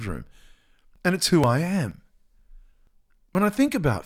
room. And it's who I am. When I think about